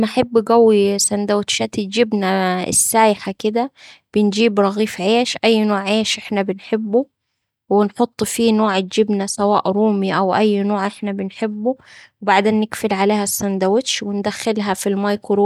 أحب قوي ساندوتشات الجبنة السايحة كدا. بنجيب رغيف عيش، أي نوع عيش إحنا بنحبه ونحط فيه نوع الجبنة سواء رومي أو أي نوع إحنا بنحبه، وبعدين نقفل عليها الساندوتش وندخلها في الميكرويف